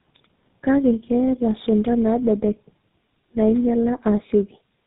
Kake, keeta sunta naabebek nainyala asioki.